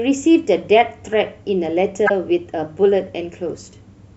received a death threat in a letter with a bullet enclosed